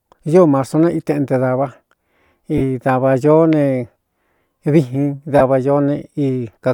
o marso ne íteꞌnte dāvá i dava ñoó ne víxin dava ñoó ne í